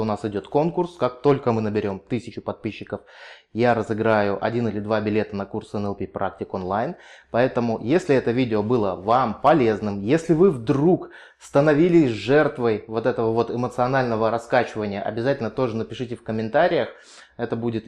у нас идет конкурс. Как только мы наберем тысячу подписчиков, я разыграю один или два билета на курс НЛП практик онлайн. Поэтому, если это видео было вам полезным, если вы вдруг становились жертвой вот этого вот эмоционального раскачивания, обязательно тоже напишите в комментариях. Это будет